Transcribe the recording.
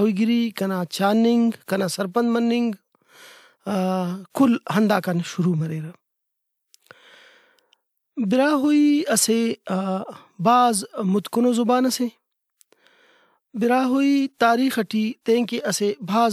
گری کنا چاننگ کنا سرپند مننگ کل ہنداکان شروع مریرہ۔ براہوئی اسہ بھاز مُتکنو زبانسے براہوئی تاریخ ٹی تینکہ اسہ بھاز